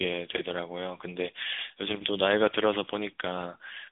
되더라고요. 근데 요즘 또 나이가 들어서 보니까